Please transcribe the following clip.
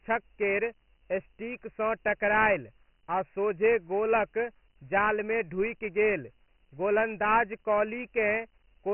केर स्टिकसँ टकरायल आ सोझे गोलक जालमे ढूकि गेल, गोलन्दाज कॉलीकेँ